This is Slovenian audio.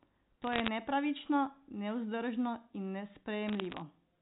To je nepravično, nevzdržno in nesprejemljivo.